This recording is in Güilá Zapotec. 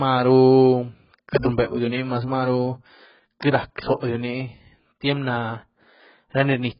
maru queity rumbeudyuni, maz maru queity rac'zóudyuni. Tyiem nah ra ni rnyety